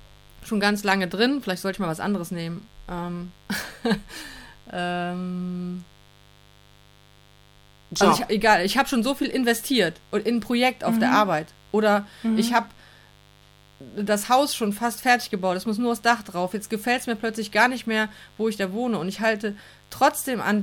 schon ganz lange drin, vielleicht sollte ich mal was anderes nehmen. Ähm Ähm, so. Also ich, egal, ich habe schon so viel investiert in ein Projekt auf mhm. der Arbeit. Oder mhm. ich habe das Haus schon fast fertig gebaut, es muss nur das Dach drauf. Jetzt gefällt es mir plötzlich gar nicht mehr, wo ich da wohne. Und ich halte trotzdem an